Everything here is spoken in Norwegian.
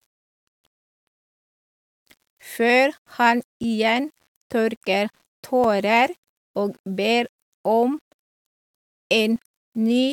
Før han igjen tørker tårer og ber om en ny